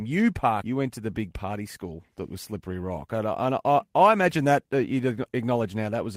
you park, you went to the big party school that was Slippery Rock, and I, I, I imagine that you'd acknowledge now that was